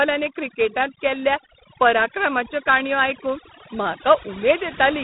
आनी क्रिकेटांत केल्ल्या पराक्रमांच्यो काणयो आयकूंक म्हाका उमेद येताली.